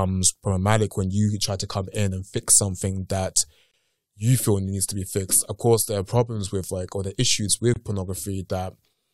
becomes problematic when you try to come in and fix something that you feel needs to be fixed. Of course, there are problems with like or the issues with pornography that